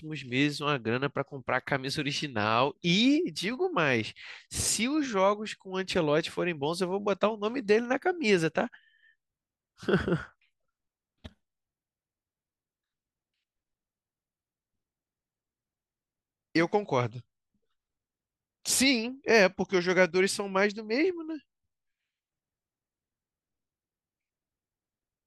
meses uma grana pra comprar a camisa original e digo mais, se os jogos com o Ancelotti forem bons, eu vou botar o nome dele na camisa, tá? Eu concordo. Sim, é, porque os jogadores são mais do mesmo, né?